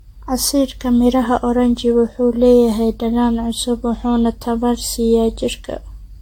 Casiirka miraha oranji wuxuu leeyahay dhadhan cusub wuxuuna tamar siiya jirka.